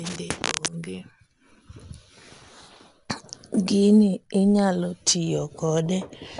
bende onge. Gini inyalo tiyo kode